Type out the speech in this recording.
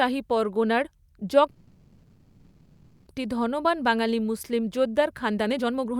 পরগণার জগতলা একটি ধনবান বাঙ্গালী মুসলিম জোতদার খান্দানে জন্মগ্রহণ